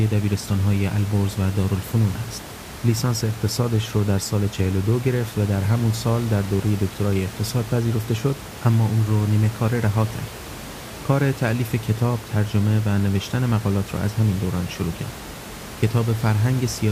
دبیرستانهای البرز و دارالفنون است. لیسانس اقتصادش رو در سال 42 گرفت و در همون سال در دوره دکترای اقتصاد پذیرفته شد اما اون رو نیمه کاره رها کرد. کار تعلیف کتاب، ترجمه و نوشتن مقالات را از همین دوران شروع کرد. کتاب فرهنگ